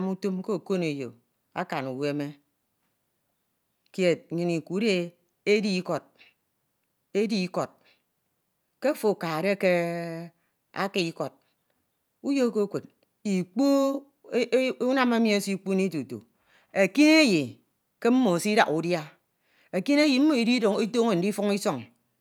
utun ke ekineyi akan uwampyi kied nnyin ikuied e edi ikọd edi ikọd. ke ofo akade ke aki ikod uyekud ikpo unam enei esikpuni tutu, Ekuneyi ke mmo esidaha udia, ekeneyi mmo iditon̄o ndifun ison.